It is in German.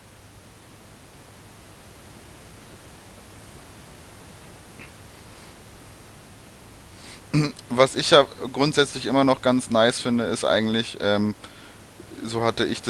Was ich ja grundsätzlich immer noch ganz nice finde, ist eigentlich, ähm, So hatte ich